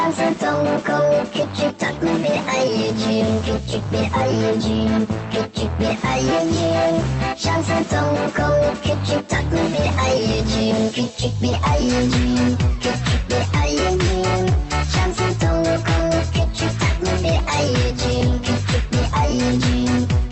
Şansı dolu kolu küçük tatlı bir ayıcığım Küçük bir ayıcığım Küçük bir ayıcığım Şansı dolu kolu küçük tatlı bir ayıcığım Küçük bir ayıcığım Küçük bir ayıcığım Şansı dolu kolu küçük tatlı bir ayıcığım Küçük bir ayıcığım